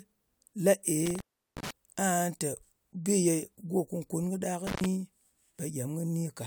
la e aha tē bi ye go kun-kun kɨ ɗar kɨ ni, gyem kɨ ni ka,